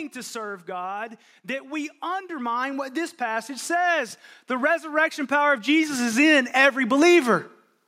to serve God that we undermine what this passage says. The resurrection power of Jesus is in every believer,